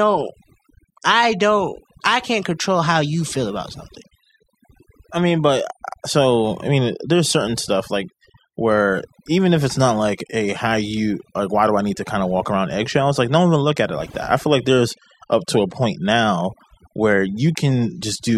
don't. I don't. I can't control how you feel about something. I mean, but so I mean, there's certain stuff like where even if it's not like a how you like why do I need to kind of walk around eggshells? Like don't even look at it like that. I feel like there's up to a point now where you can just